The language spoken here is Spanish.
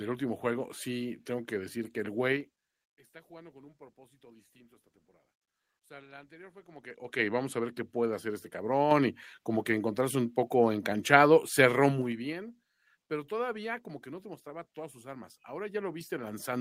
último juego, sí tengo que decir que el güey está jugando con un propósito distinto esta temporada. O sea, la anterior fue como que, ok, vamos a ver qué puede hacer este cabrón y como que encontrarse un poco enganchado, cerró muy bien, pero todavía como que no te mostraba todas sus armas. Ahora ya lo viste lanzando,